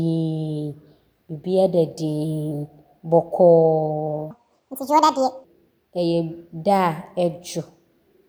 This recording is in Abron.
din. Bibiaa da din, bɔkɔɔ nti Dwoɔda deɛ, ɔyɛ da a